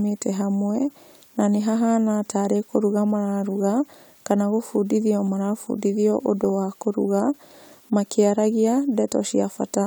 hamwe na nĩ hahana tarĩ kũruga mararuga kana gũbundithio marabundithio ũndũ wa kũruga makĩaragia ndeto cia bata,